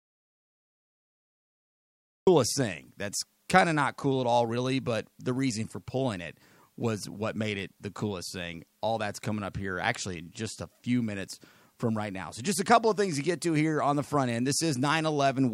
coolest thing. That's kind of not cool at all, really, but the reason for pulling it was what made it the coolest thing. All that's coming up here actually in just a few minutes from right now. So, just a couple of things to get to here on the front end. This is 9 11